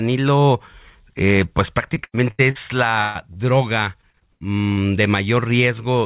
fentanilo, eh, pues prácticamente es la droga Mm, de mayor riesgo